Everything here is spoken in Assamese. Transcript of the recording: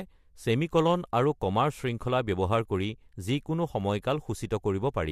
ছেমিকলন আৰু কমাৰ শৃংখলা ব্যৱহাৰ কৰি যিকোনো সময়কাল সূচিত কৰিব পাৰি।